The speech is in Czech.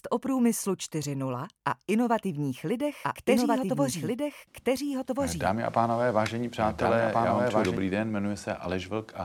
o průmyslu 4.0 a inovativních lidech, kteří ho tvoří. Dámy a pánové, vážení přátelé, já vám přeju dobrý den, jmenuji se Aleš Vlk a